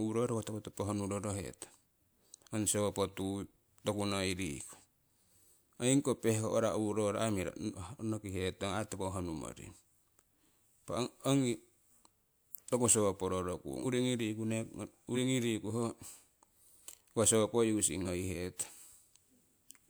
uuroro ko toku topo honnurorohetong ong sopo tokunoi riku. Oingiko pehko'ra uuroro nokihetong aii topo honnumoring. Impa ongi toku sopo rorokung uringii riiku, nee uringii riiku ho sopo using ngoihetong